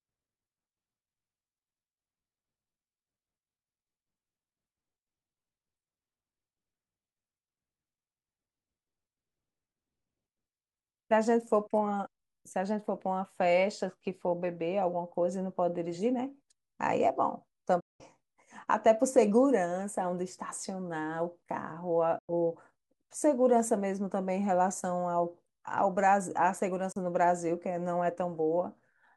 Se a gente for para uma, se a gente for para uma festa, que for beber alguma coisa e não pode dirigir, né? Aí é bom também. Até por segurança, onde estacionar o carro, a- o segurança mesmo também em relação ao, ao Brasil, à segurança no Brasil, que não é tão boa.